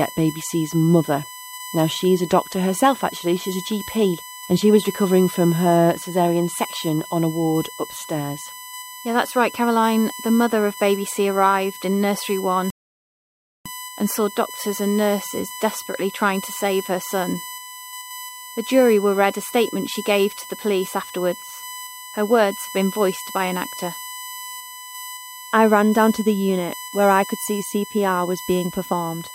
get baby C's mother now, she's a doctor herself, actually, she's a GP, and she was recovering from her caesarean section on a ward upstairs. Yeah, that's right, Caroline. The mother of baby C arrived in Nursery 1 and saw doctors and nurses desperately trying to save her son. The jury will read a statement she gave to the police afterwards. Her words have been voiced by an actor. I ran down to the unit where I could see CPR was being performed.